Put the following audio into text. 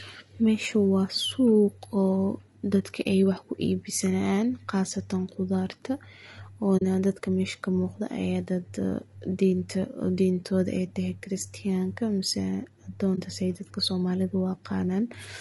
Meeshu waa suuq oo dadku wax ku ibsanaaya qaasatan qudaarta, dadka mesha ka muuqdo diinta aay tahay adoonta, waxay